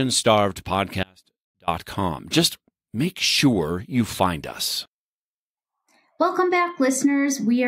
oxygenstarvedpodcast.com. Just make sure you find us. Welcome back, listeners. We